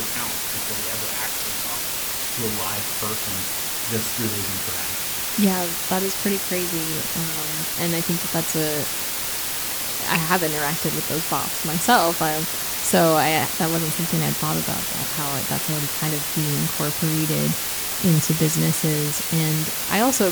account before you ever actually talk to a live person just through those interactions. Yeah, that is pretty crazy. Um, and I think that that's a I have interacted with those bots myself. I um, so I that wasn't something I thought about that how that's already kind of being incorporated into businesses. And I also